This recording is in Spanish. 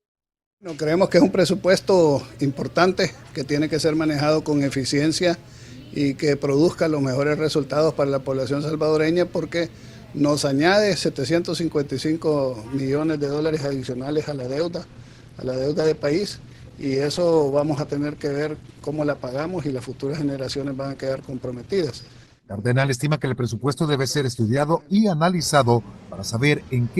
No, creemos que es un presupuesto importante que tiene que ser manejado con eficiencia y que produzca los mejores resultados para la población salvadoreña porque nos añade 755 millones de dólares adicionales a la deuda, a la deuda de país, y eso vamos a tener que ver cómo la pagamos y las futuras generaciones van a quedar comprometidas. Cardenal estima que el presupuesto debe ser estudiado y analizado para saber en qué